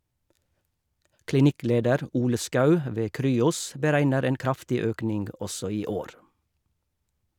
Klinikkleder Ole Schou ved Cryos beregner en kraftig økning også i år.